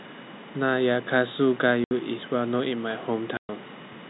Nayakusa Gayu IS Well known in My Hometown